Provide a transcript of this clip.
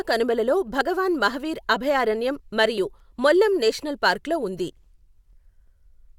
కనుమలలో భగవాన్ మహావీర్ అభయారణ్యం మరియు మొల్లెం నేషనల్ పార్క్లో ఉంది.